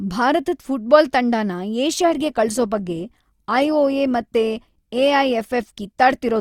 ಭಾರತದ್ ಫುಟ್ಬಾಲ್ ತಂಡನ ಏಷ್ಯಾಡ್‌ಗೆ ಕಳ್ಸೋ ಬಗ್ಗೆ ಐ.ಒ.ಎ. ಮತ್ತೆ ಎ.ಐ.ಎಫ್.ಎಫ್. ಕಿತ್ತಾಡ್ತಿರೋದ್